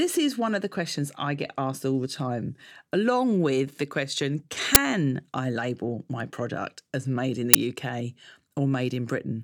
this is one of the questions I get asked all the time, along with the question Can I label my product as made in the UK or made in Britain?